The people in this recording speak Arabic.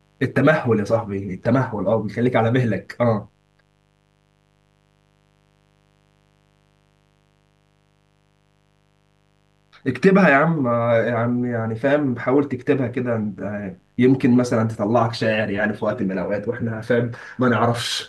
التمهل يا صاحبي التمهل اه بيخليك على مهلك اه اكتبها يا عم آه، يا عم يعني فاهم حاول تكتبها كده انت- آه، يمكن مثلا تطلعك شاعر يعني في وقت من الاوقات واحنا فاهم ما نعرفش